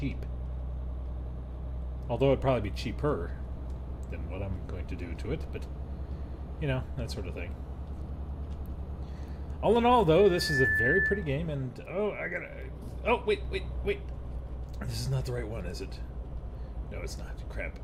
cheap. Although it'd probably be cheaper than what I'm going to do to it, but, you know, that sort of thing. All in all, though, this is a very pretty game, and... Oh, I gotta... Oh, wait, wait, wait! This is not the right one, is it? No, it's not. Crap.